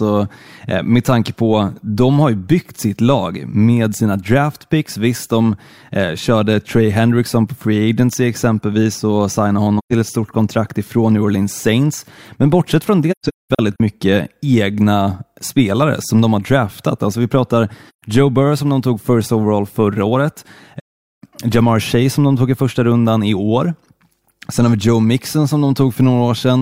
Alltså, eh, med tanke på, de har ju byggt sitt lag med sina draftpicks. Visst, de eh, körde Trey Hendrickson på Free Agency exempelvis och signade honom till ett stort kontrakt ifrån New Orleans Saints. Men bortsett från det så är det väldigt mycket egna spelare som de har draftat. Alltså vi pratar Joe Burr, som de tog first overall förra året, Jamar Chase som de tog i första rundan i år. Sen har vi Joe Mixon som de tog för några år sedan